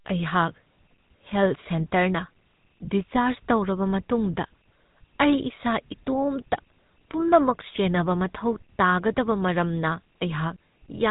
ꯑꯩꯍꯥꯛ ꯍꯦꯜꯊ ꯁꯦꯟꯇꯔꯅ ꯗꯤꯁꯆꯥꯔꯖ ꯇꯧꯔꯕ ꯃꯇꯨꯡꯗ ꯑꯩ ꯏꯁꯥ ꯏꯇꯣꯝꯇ ꯄꯨꯝꯅꯃꯛ ꯁꯦꯟꯅꯕ ꯃꯊꯧ ꯇꯥꯒꯗꯕ ꯃꯔꯝꯅ ꯑꯩꯍꯥꯛ